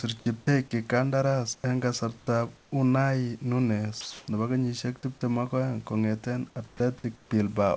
kosirchi Beki kandaras ang kasarta ab Unai Nunez, 22, kongete Athletic Bilbao.